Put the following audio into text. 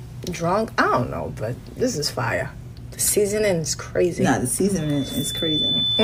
drunk. I don't know, but this is fire. The seasoning is crazy. Nah, the seasoning is crazy.